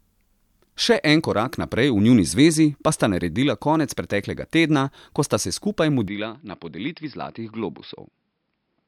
Še en korak naprej v njuni zvezi pa sta naredila konec preteklega tedna, ko sta se skupaj mudila na podelitvi zlatih globusov.